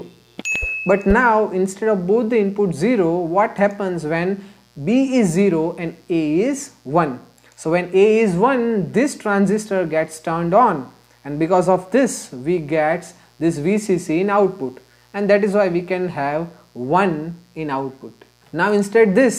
But now instead of both the inputs 0, what happens when B is 0 and A is 1? So when A is 1, this transistor gets turned on and because of this we get this VCC in output and that is why we can have 1 in output. Now instead this,